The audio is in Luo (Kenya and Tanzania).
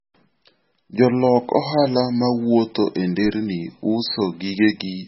Jolok ohala ma wuotho e nderni uso gigegi